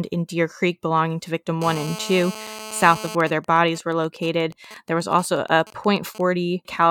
in Deer Creek belonging to victim one and two, south of where their bodies were located. There was also a .40